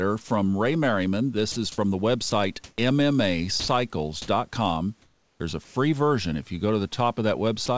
from Ray Merriman. This is from the website mmacycles.com. There's a free version. If you go to the top of that website,